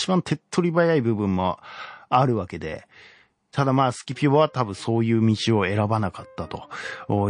番手っ取り早い部分もあるわけで。ただまあスキピオは多分そういう道を選ばなかったと